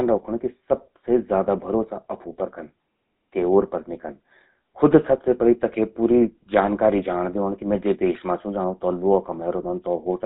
रौखण कि सबसे ज्यादा भरोसा अफू पर कन, के ओर पर नि कन्न। खुद सबसे पलि तखे पूरी जानकारी जाण द्योण कि मैं जे देश मां छूं जाणूं, तो ल्वो कमण्ये रौंदन। तो होटल